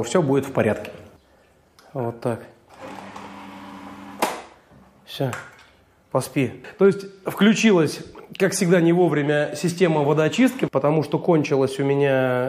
все будет в порядке. Вот так. Все, поспи. То есть включилась как всегда, не вовремя система водоочистки, потому что кончилось у меня